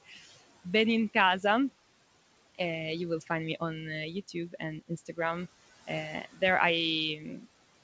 Benincasa. Uh, you will find me on uh, YouTube and Instagram. Uh, there I